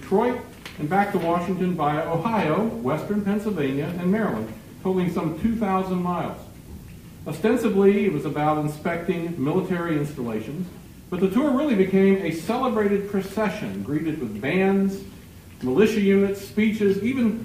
Detroit, and back to Washington via Ohio, western Pennsylvania, and Maryland, totaling some 2,000 miles. Ostensibly, it was about inspecting military installations, but the tour really became a celebrated procession greeted with bands, militia units, speeches, even